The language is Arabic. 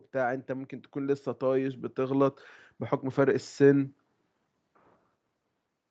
وبتاع انت ممكن تكون لسه طايش بتغلط بحكم فرق السن